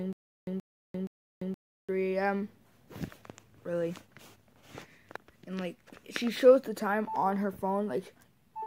3 a.m. Really. And like, she shows the time on her phone. Like,